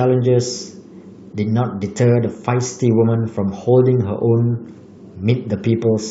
challenges did not deter the feisty woman from holding her own meet the people